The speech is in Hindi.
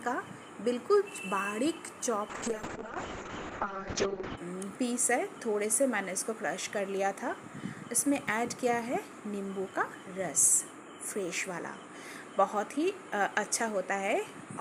का बिल्कुल बारीक चॉप किया हुआ जो पीस है थोड़े से मैंने इसको क्रश कर लिया था इसमें ऐड किया है नींबू का रस फ्रेश वाला बहुत ही अच्छा होता है